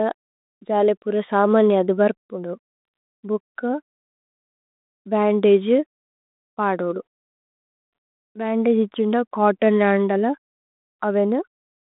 ജല പുര സമനി അദിബര്ക്പുനു । ഭുക്ക ബന്ദഗേ പദോദു ഭന്ദഗേ ഇത്ഥന്ദ। ചോത്തോന് രന്ദല അവന